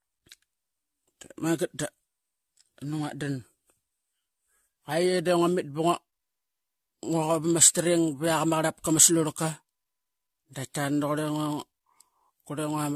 Dep mangat danani nguatan quayi denguamit bungua quap ama string biak ama qaropka ama slurka. Daqitaqar nani qurengua